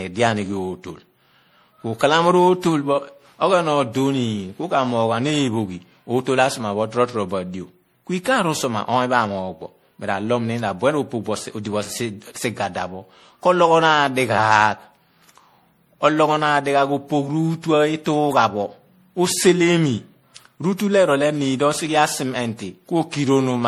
eeniir. Kalamo rotoọl pho, oghen o dho oniin kukamoogh ghan eephooghi otoọl ghan asuemapho tro, tro bo adio? Kuikah arusoụr ma ony pho a moogh bo? Miraloom ni mo abuen ro phoogh bo sigheda pho kolọghọ naạn ḍi ghaag opoogh ruutu etugha pho mo selemi r'uutudi eghiigh maạdie need osighe a siment kuo kirionoom